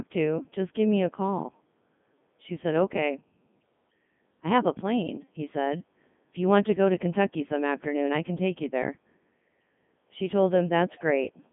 to, just give me a call. She said, Okay. I have a plane, he said. If you want to go to Kentucky some afternoon, I can take you there. She told him, That's great,